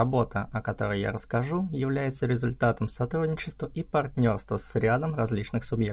Работа, о которой я расскажу, является результатом сотрудничества и партнерства с рядом различных субъектов.